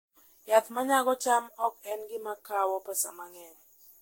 Yath ma nyago cham ok en gima kawo pesa mang'eny